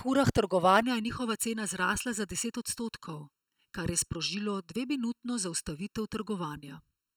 urah trgovanja je njihova cena zrasla za deset odstotkov, kar je sprožilo dveminutno zaustavitev trgovanja.